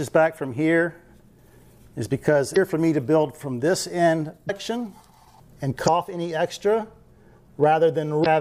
back from here is because for me to build from this end direction and cut off any extra rather than having